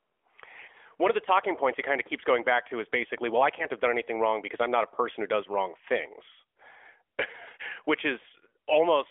one of the talking points he kind of keeps going back to is basically, well, I can't have done anything wrong because I'm not a person who does wrong things, which is almost